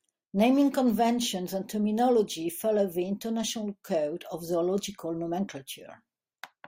Naming conventions and terminology follow the International Code of Zoological Nomenclature.